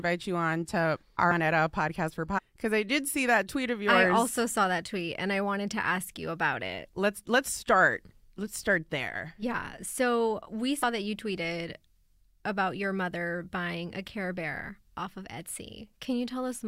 invite you on to our Marijuanera podcast for Because I did see that tweet of yours. I also saw that tweet, and I wanted to ask you about it. Let's let's start. Let's start there. Yeah. So we saw that you tweeted about your mother buying a Care Bear off of Etsy. Can you tell us